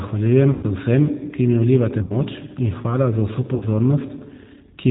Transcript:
Zahvaljujem se vsem, ki mi vlivate moč, in hvala za vso pozornost, ki